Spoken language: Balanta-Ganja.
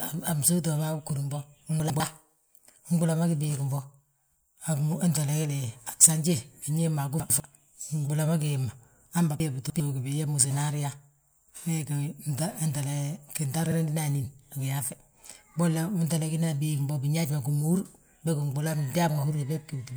a msóoti ma bâa be húri bo a nɓula, nɓala, nɓula, nɓala ma gí béegim bo, a gsanjé binyaa héd ma mbúla ma gí hemma. Han gi yaa bituugi binyaa músenaariya hetele gintardenina anín a giyaaŧe. Bolla wentele gínan béege biga yaa gimúur, bégi nɓúla mdaŋ ma húri yaa beeb gí